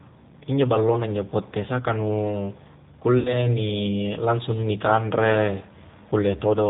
injo ballo na injo pettes a ka nu kulle ni langsung ni kanre kulle todo